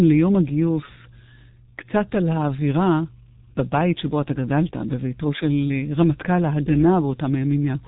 ליום הגיוס קצת על האווירה בבית שבו אתה גדלת, בביתו של אה, רמטכ"ל ההגנה באותם הימים, יעקב